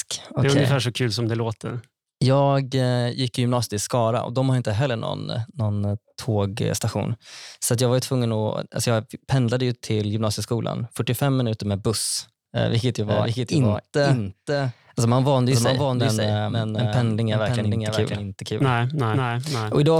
Okay. Det är ungefär så kul som det låter. Jag eh, gick i gymnasiet i Skara och de har inte heller någon, någon tågstation. Så att jag var tvungen att, alltså jag pendlade ju till gymnasieskolan, 45 minuter med buss, eh, vilket ju var inte... Alltså man vande ju sig, men, eh, men pendling är verkligen inte kul. Nej, nej. Och idag